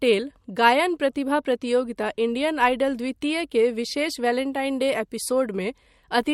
पटेल गायन प्रतिभा प्रतियोगिता इंडियन आइडल द्वितीय के विशेष वेलेंटाइन डे एपिसोडमे